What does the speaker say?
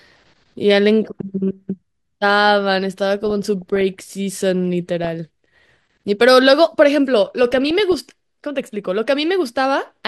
Y a él le encanta. Estaban, estaba como en su break season, literal. Y pero luego, por ejemplo, lo que a mí me gusta, ¿cómo te explico? Lo que a mí me gustaba, a